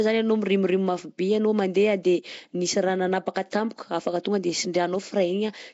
zany anao mirimorimo mafy by anao mandeha de nisy raha nanapaka tampoka afaka tonga de tsindrianao frein igny